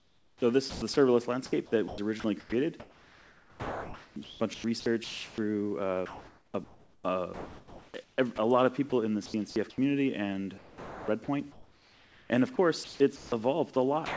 So this is the serverless landscape that was originally created. Um, there's a bunch of research through uh, a, a, a, lot of people in the CNCF community and uh, Redpoint. And of course, it's evolved a lot